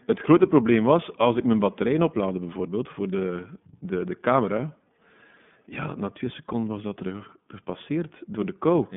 het grote probleem was, als ik mijn batterij oplaadde bijvoorbeeld voor de, de, de camera, ja, na twee seconden was dat terug gepasseerd door de kou. Ja,